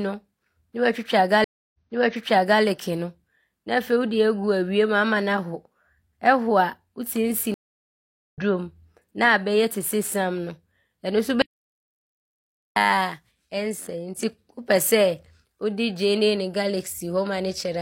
no, ne woatwitwa galeke no ne afei wode agu awiam ama no aho. Ɔho a, wotim si w’adurom na aabɛyɛ te sɛ sam no. Ɔno so wobɛtim ara ɔnsɛe nti wopɛ sɛ wode gyeenee ne galeke si hɔ ma no kyɛre,